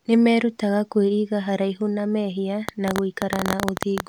Nĩ merutaga kwĩiga haraihu na mehia na gũikara na ũthingu.